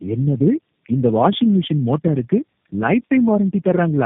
என்னது! இந்த washing machine மோட்டாருக்கு லைஃப்டைம் வாரண்டி தர்றாங்களா?